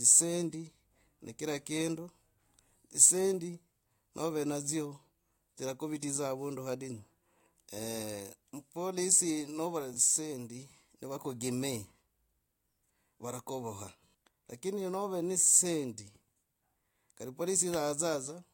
dzisendi ni kira kindu. dzisendi nove nadzyo, dzirakuvitidza avunde hadinyu. mupolisi novura dzisendi nikagumii varakuvaha lakini nove ne dzisendi kari polisi la saza